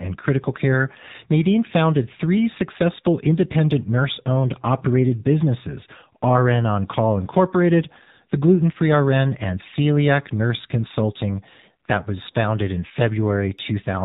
and critical care, Nadine founded three successful independent nurse owned operated businesses RN On Call Incorporated, the Gluten Free RN, and Celiac Nurse Consulting that was founded in February